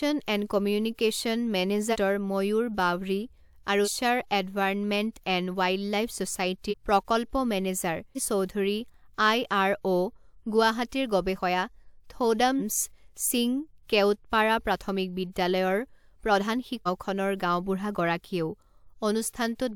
and communication manager doctor Mayur Bawri আৰু nature environment and wildlife ছ'চাইটীৰ প্ৰকল্প manager Choudhury I R O গুৱাহাটীৰ গৱেষণা বিষয়া থৌদাম জেমছ সিং কেওটপাৰা প্ৰাথমিক বিদ্যালয়ৰ প্ৰধান শিক্ষক গাঁওখনৰ গাঁওবুঢ়াগৰাকীয়েও অনুষ্ঠানটোত